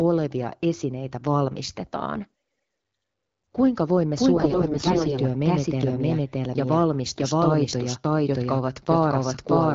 olevia esineitä valmistetaan. Kuinka voimme suojella käsityömenetelmiä ja valmistustaitoja – jotka ovat vaarassa kuolla